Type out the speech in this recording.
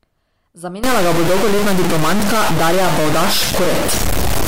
Zamenjala ga bo dolgoletna diplomatka Darja Bavdaž Kuret.